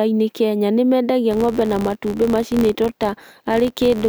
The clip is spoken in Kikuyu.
Kenya nĩ mendagia ng'ombe na matumbĩ macinĩtwo ta arĩ kĩndũ